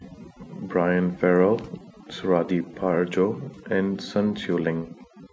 Brian Farrell Suradi Parjo and Sun Xueling